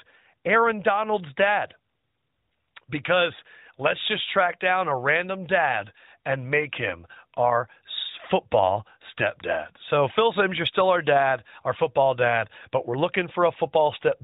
Aaron Donald's dad because Let's just track down a random dad and make him our football stepdad. So, Phil Simms, you're still our dad, our football dad, but we're looking for a football stepdad.